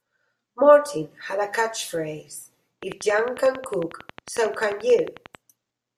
Martin had a catchphrase, If Yan can cook, so can you!